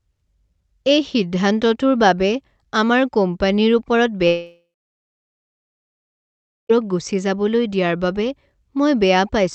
এই সিদ্ধান্তটোৰ বাবে আমাৰ কোম্পানীৰ ওপৰত বেয়া মানুহবোৰক গুচি যাবলৈ দিয়াৰ বাবে মই বেয়া